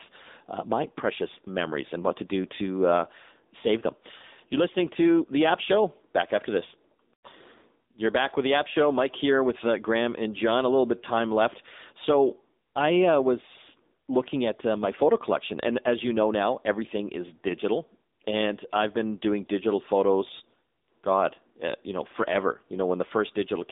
uh, my precious memories and what to do to uh, save them. You're listening to The App Show. Back after this. You're back with The App Show. Mike here with uh, Graham and John. A little bit time left. So, I uh, was looking at uh, my photo collection, and as you know now, everything is digital, and I've been doing digital photos. God, uh, you know, forever. You know, when the first digital